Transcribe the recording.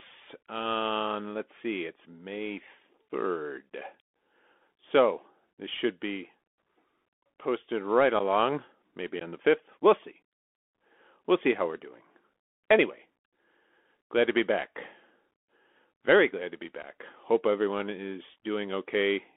this on, let's see, it's May 3rd. So, this should be posted right along, maybe on the 5th. We'll see. We'll see how we're doing. Anyway, glad to be back. Very glad to be back. Hope everyone is doing okay